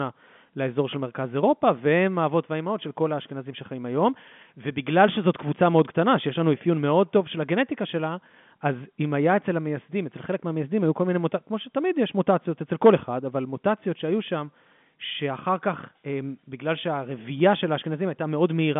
לאזור של מרכז אירופה, והם האבות והאימהות של כל האשכנזים שחיים היום. ובגלל שזאת קבוצה מאוד קטנה, שיש לנו אפיון מאוד טוב של הגנטיקה שלה, אז אם היה אצל המייסדים, אצל חלק מהמייסדים היו כל מיני מוטציות, כמו שתמיד יש מוטציות אצל כל אחד, אבל מוטציות שהיו שם, שאחר כך, הם, אה, בגלל שהרבייה של האשכנזים הייתה מאוד מהירה,